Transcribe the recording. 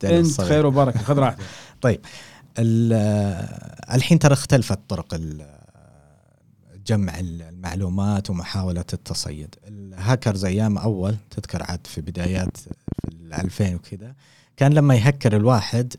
انت الصغير خير وبركه خذ راحتك طيب الحين ترى اختلفت طرق ال جمع المعلومات ومحاولة التصيد الهاكرز أيام أول تذكر عاد في بدايات في الألفين وكذا كان لما يهكر الواحد